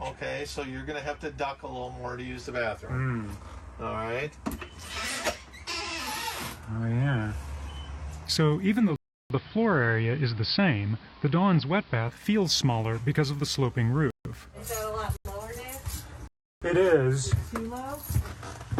Okay, so you're going to have to duck a little more to use the bathroom. Mm. All right. Oh, yeah. So even though the floor area is the same, the Dawn's wet bath feels smaller because of the sloping roof. Is that a lot lower now? It is. It's too low?